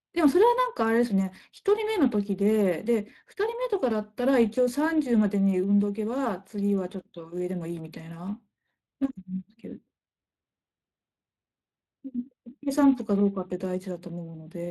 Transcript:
でもそれはなんかあれですね、1人目の時で、で、2人目とかだったら一応30までに産んどけば、次はちょっと上でもいいみたいな、なんか思うんですけど、計算部かどうかって大事だと思うので、